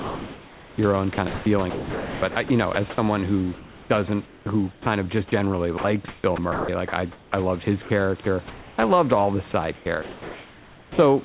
own your own kind of feelings about him. But I, you know, as someone who doesn't, who kind of just generally likes Bill Murray, like I, I loved his character. I loved all the side characters. Yeah. So,